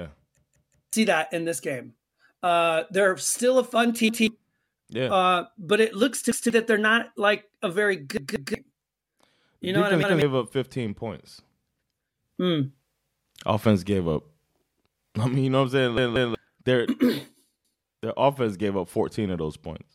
And we got to see that in this game. Uh, they're still a fun team. Yeah. Uh, but it looks to me that they're not like a very good team. You know what I mean? Gave up 15 points. Hmm. Offense gave up I mean, you know what I'm saying? Like their their offense gave up 14 of those points.